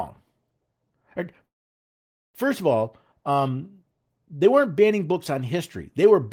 First of all, um, they weren't banning books on history. They were